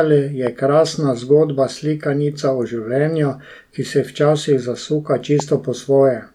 je Krasna zgodba slikanica o življenju, ki se včasih zasuka čisto po svoje.